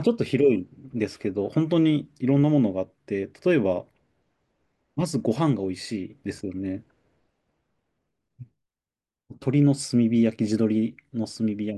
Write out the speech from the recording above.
あ、ちょっと広いんですけど、本当にいろんなものがあって、例えば、まずご飯が美味しいですよね。鶏の炭火焼き、地鶏の炭火焼